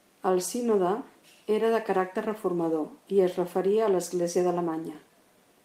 El sínode era de caràcter reformador i es referia a l'església d'Alemanya.